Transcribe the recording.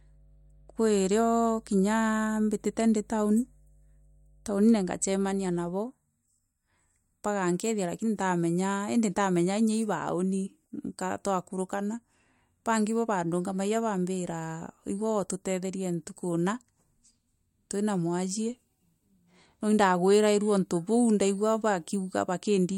kwirio kinya mbatite ndii town townine nkacemania nabo bagankethi indi ntamenyaga kina ibaao twakorokana bangi twakorokana bangi ibo baandumagia baambiru igwe ututethene ntuku ina twina mwajie indaguirirue untu bau ndaigwa bakiuga bakindikana